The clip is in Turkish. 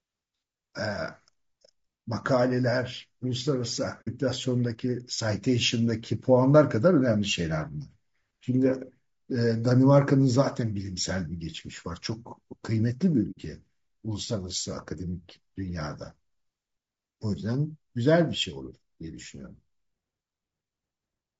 e, makaleler, uluslararası akreditasyondaki citation'daki puanlar kadar önemli şeyler bunlar. Şimdi e, Danimarka'nın zaten bilimsel bir geçmiş var. Çok kıymetli bir ülke uluslararası akademik dünyada. O yüzden güzel bir şey olur diye düşünüyorum.